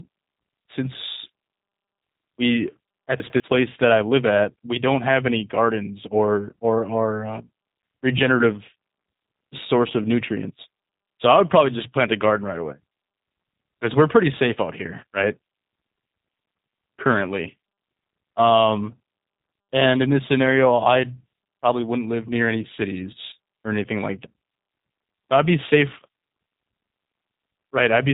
since we at this place that I live at, we don't have any gardens or or or uh, regenerative source of nutrients. So I would probably just plant a garden right away. because we're pretty safe out here, right? Currently. Um, and in this scenario, I probably wouldn't live near any cities or anything like that. So I'd be safe, right? I'd be